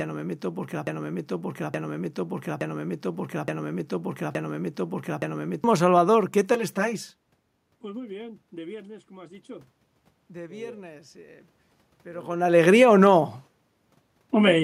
Salvador, ¿qué tal estáis? Pues muy bien, de viernes, como has dicho. De eh, viernes, eh, pero con alegría o no. Hombre,